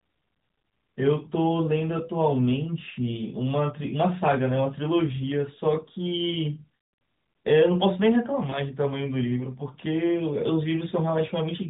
Eu tô lendo atualmente uma, tri- uma saga, né? Uma trilogia, só que. É, eu não posso nem reclamar de tamanho do livro, porque os livros são relativamente